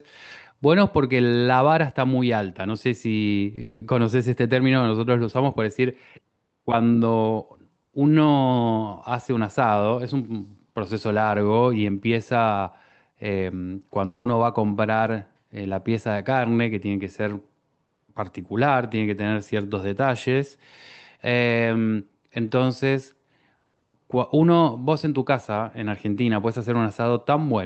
buenos porque la vara está muy alta. No sé si eh, conoces este término, nosotros lo usamos por decir cuando uno hace un asado, es un proceso largo y empieza eh, cuando uno va a comprar eh, la pieza de carne, que tiene que ser particular, tiene que tener ciertos detalles. Eh, entonces, cua- uno, vos en tu casa, en Argentina, puedes hacer un asado tan